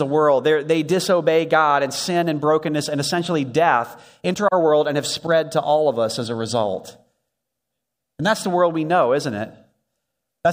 the world. They're, they disobey God, and sin and brokenness and essentially death enter our world and have spread to all of us as a result. And that's the world we know, isn't it? That's